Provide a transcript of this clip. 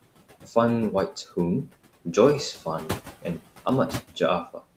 Phan Wait Hong Joyce fan and Ahmad Jaafar